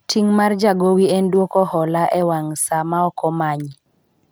ting' mar jagowi en dwoko hola e wang saa ma ok omanyi